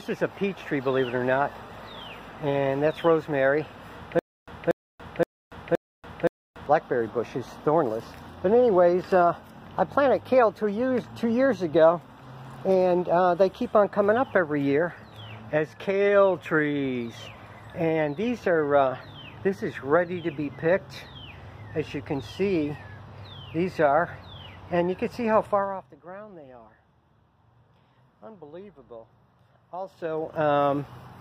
is a peach tree, believe it or not, and that's rosemary. But blackberry bushes, thornless. But anyways, uh, I planted kale two years two years ago, and uh, they keep on coming up every year as kale trees. And these are uh, this is ready to be picked as you can see these are and you can see how far off the ground they are unbelievable also um,